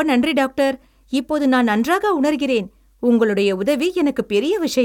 நன்றி, டாக்டர்! இப்போது நான் நன்றாக உணர்கிறேன். உங்களுடைய உதவி எனக்கு பெரிய